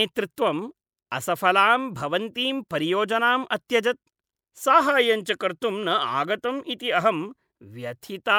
नेतृत्वम् असफलां भवन्तीं परियोजनां अत्यजत्, साहाय्यं च कर्तुं न आगतम् इति अहं व्यथिता